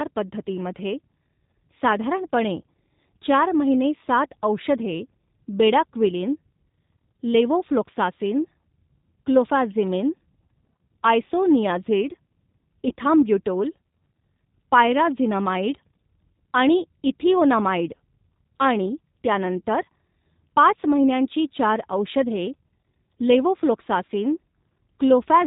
पद्धतीमध्ये साधारणपणे चार महिने सात औषधे bedaquiline, levofloxacin, clofazimine, isoniazid, ethambutol, pyrazinamide आणि इथिओनामाइड आणि त्यानंतर पाच महिन्यांची चार औषधे लेव्होफ्लॉक्सासिन,